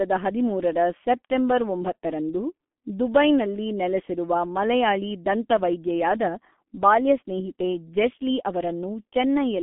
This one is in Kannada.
ಹದಿಮೂರರ ಸೆಪ್ಟೆಂಬರ್ ಒಂಬತ್ತರಂದು, ದುಬೈಯಲ್ಲಿ ನೆಲೆಸಿರುವ ಮಲಯಾಳಿ ದಂತವೈದ್ಯೆಯಾದ ಬಾಲ್ಯ ಸ್ನೇಹಿತೆ ಜೆಶ್ಲಿ ಅವರನ್ನು ಚೆನ್ನೈಯಲ್ಲಿ